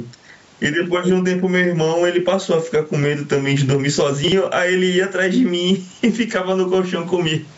E depois de um tempo meu irmão ele passou a ficar com medo também de dormir sozinho. Aí ele ia atrás de mim e ficava no colchão comigo.